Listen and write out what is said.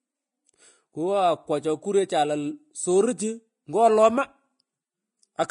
kughogh akwa chokunecha to suruch uu ngo loma